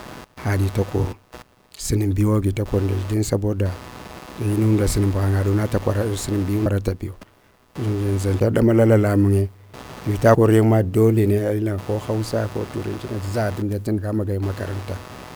haɗi da koruwa, suna biwa ki dakor ndech don saboda inunda sunub ghanga ɗuna takwara, sunu biwuna kwarata biw, zan zancha ɗamala lalamunye vita korin ma dole aina ko hausa ko turanchi na dzagha dam diya tunda magamagayin makaranta,